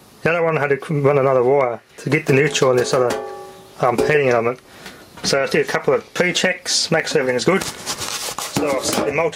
The other one had to run another wire to get the neutral um, on this other um, heating element. So I did a couple of pre-checks, make sure everything is good. So I'll set the